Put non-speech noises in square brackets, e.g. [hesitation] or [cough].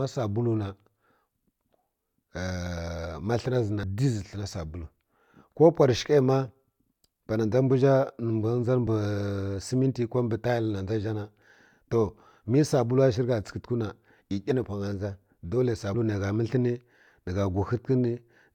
sabulu na [hesitation] ma hə na zi dizi hə na sabulu ko pwar shəkə ma pana dʒa mbar zha ni mbw dʒu mbi sə səminti ko mbi tilə na dʒa zha na to mə sabulu wa shi rə ghə tsətekə na nɗani pwanga dʒu dale sabulu nə gha məl elə nə ni gha ghghə tə ni